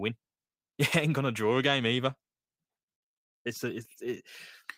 win. You ain't gonna draw a game either. It's, a, it's it,